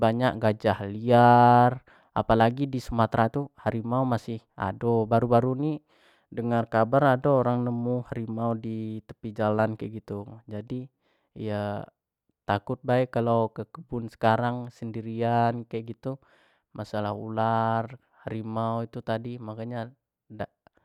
banyak gjah liar, apalagi di sumatera tu harimau masih do, dengar kabar baru-baru ni ado orang nemu harimau di tepi jalan kek gitu, jadi yo takut bae kalau ke kebun sekarang sendirian kek gitu, masalah ular, harimau, itu tadi mako nyo dak